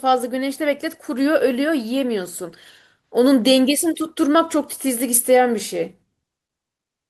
fazla güneşte beklet kuruyor, ölüyor, yiyemiyorsun. Onun dengesini tutturmak çok titizlik isteyen bir şey.